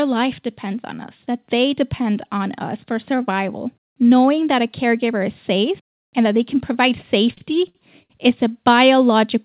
life depends on us, that they depend on us for survival. Knowing that a caregiver is safe and that they can provide safety it's a biological